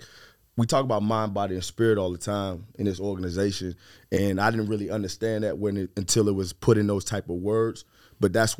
we talk about mind, body, and spirit all the time in this organization, and I didn't really understand that when it, until it was put in those type of words. But that's